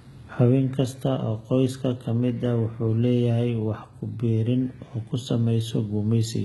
Xubin kasta oo qoyska ka mid ah wuxuu leeyahay wax ku biirin uu ku sameeyo gumeysiga.